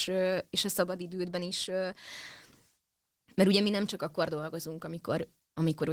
ö, és a szabadidődben is, ö, mert ugye mi nem csak akkor dolgozunk, amikor amikor